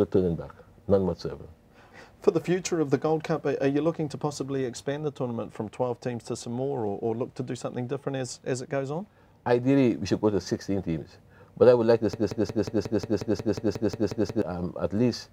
no turning back, none whatsoever. For the future of the Gold Cup, are you looking to possibly expand the tournament from 12 teams to some more or, or look to do something different as, as it goes on? Ideally, we should go to 16 teams, but I would like to um, at least,